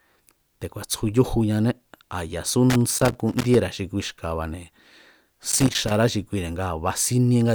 te̱ku̱a̱ tsjuyújuñané a̱ya̱su sákundíera̱ xi kui xka̱ba̱ne̱ sin xará xi kuine̱ ngaa̱ basíníe